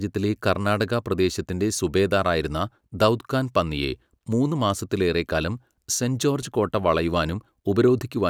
കർണാടകപ്രദേശത്തിൻ്റെ സുബേദാറായിരുന്ന ദൗദ് ഖാൻ പന്നിയെ, മൂന്ന് മാസത്തിലേറെക്കാലം സെൻറ്റ് ജോർജ്ജ് കോട്ട വളയുവാനും ഉപരോധിക്കുവാനും